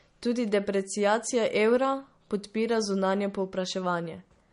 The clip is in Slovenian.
Tudi depreciacija evra podpira zunanje povpraševanje.